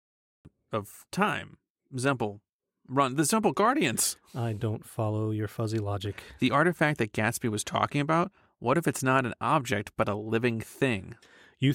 out of time. Zemple. Run the Zemple Guardians. I don't follow your fuzzy logic. The artifact that Gatsby was talking about, what if it's not an object but a living thing? You